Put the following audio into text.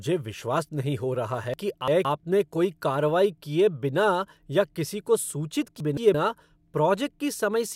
मुझे विश्वास नहीं हो रहा है कि आपने कोई कार्रवाई किए बिना या किसी को सूचित किए बिना प्रोजेक्ट की समय